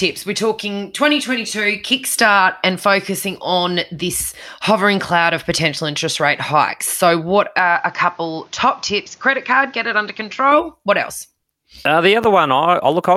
tips? We're talking 2022 kickstart and focusing on this hovering cloud of potential interest rate hikes. So, what are a couple top tips? Credit card, get it under control. What else? Uh, the other one, I look, I'm